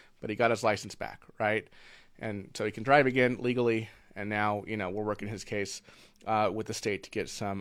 But he got his license back, right? and so he can drive again legally. And now, you know, we're working his case uh, with the state to get some